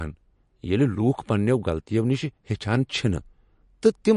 ییلہِ لوٗکھ پنٛنٮ۪و غلطیو نش ہیٚچھان چھنہٕ تہٕ تِم